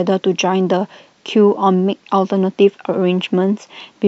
whether to join the queue or make alternative arrangements